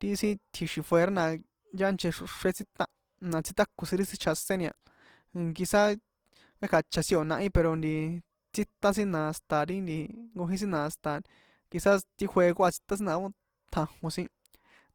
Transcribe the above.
ti sin tji̱xi̱n fuera na ntanche xro̱xré tsítan na tsítako sin ri sin chjaséni a quizá kuékjacha sin o̱ náhí pero nti tsítan sin na hasta nkojin sin na hasta quizás ti juego a kuétsitan sin na tjajon sin